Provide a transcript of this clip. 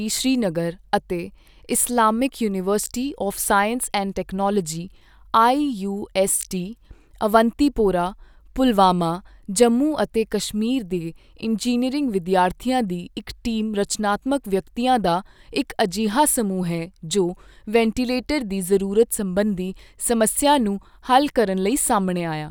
ਸ੍ਰੀ ਨਗਰ ਅਤੇ Islamic university of science and technology IUST, Awantipora, Pulwama, Jammu ਅਤੇ ਕਸ਼ਮੀਰ ਦੇ ਇੰਜੀਨੀਅਰਿੰਗ ਵਿਦਿਆਰਥੀਆਂ ਦੀ ਇੱਕ ਟੀਮ ਰਚਨਾਤਮਕ ਵਿਅਕਤੀਆਂ ਦਾ ਇੱਕ ਅਜਿਹਾ ਸਮੂਹ ਹੈ ਜੋ ਵੈਂਟੀਲੇਟਰ ਦੀ ਜ਼ਰੂਰਤ ਸਬੰਧੀ ਸਮੱਸਿਆ ਨੂੰ ਹੱਲ ਕਰਨ ਲਈ ਸਾਹਮਣੇ ਆਇਆ।